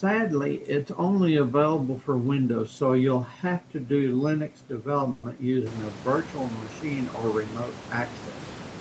Sadly, it's only available for Windows, so you'll have to do Linux development using a virtual machine or remote access.